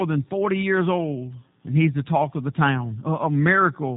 than 40 years old, and he's the talk of the town. A miracle